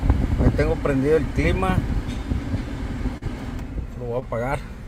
Ahí tengo prendido el clima. Lo voy a apagar.